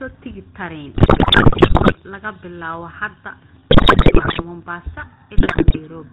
tigidh tareen hal usbuuc laga bilaabo hadda laga bilaabo mombasa ilaa Nairobi